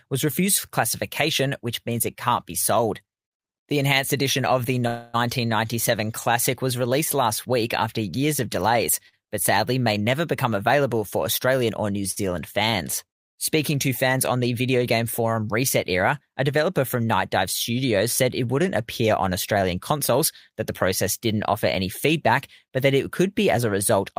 was refused classification, which means it can't be sold. The enhanced edition of the 1997 classic was released last week after years of delays but sadly may never become available for Australian or New Zealand fans. Speaking to fans on the video game forum ResetEra, a developer from Nightdive Studios said it wouldn't appear on Australian consoles, that the process didn't offer any feedback, but that it could be as a result